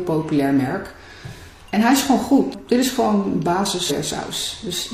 populair merk. En hij is gewoon goed. Dit is gewoon basis sojasaus. Dus